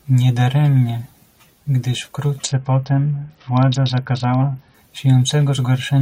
"Nie daremnie, gdyż wkrótce potem władza zakazała siejącego zgorszenie